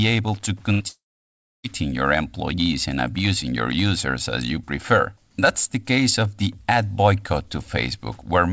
able to continue exploiting your employees and abusing your users as you prefer. That's the case of the ad boycott to Facebook, where